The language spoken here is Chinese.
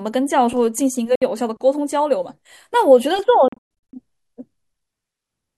么跟教授进行一个有效的沟通交流嘛。那我觉得这种，